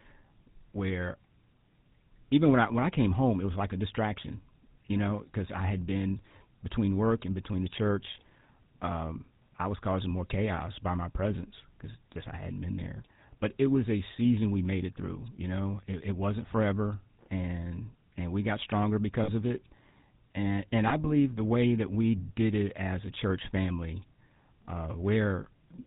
where even when I when I came home, it was like a distraction, you know, because I had been between work and between the church. Um, I was causing more chaos by my presence because just I hadn't been there. But it was a season we made it through. You know, it, it wasn't forever, and and we got stronger because of it. And and I believe the way that we did it as a church family, uh, where